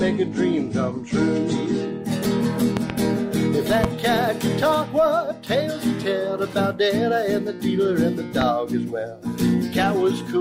make a dream come true. If that cat could talk, what tales he tell about Della and the dealer and the dog as well. The cat was